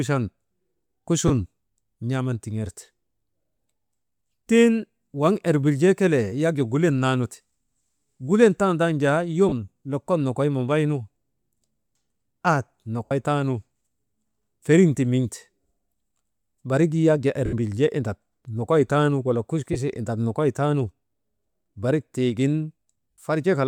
kuchun n̰aaman tiŋerte. Tiŋ waŋ ermbiljee kelee yak jaa gulen nan ti. Gulen tandan jaa yom lokol nokoy mabaynu, ahat nokoy taanu feriŋ ti miŋte barik yak jaa ermbiljee indak nokoy taanu wala kuchkuchee indak nokoy taanu, barik tiigin farjekalak